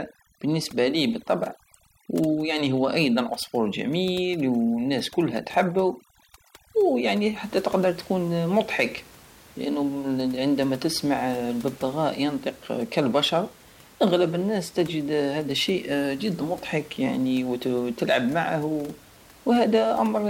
بالنسبة لي بالطبع وهو ايضا عصفور جميل والناس كلها تحبو ويعني حتى تقدر تكون مضحك لانو عندما تسمع الببغاء ينطق كالبشر اغلب الناس تجد هدى الشيء جد مضحك ويعني تلعب معه وهدا امر